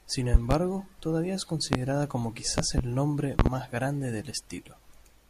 Sin embargo, todavía es considerada como quizás el nombre más grande del estilo.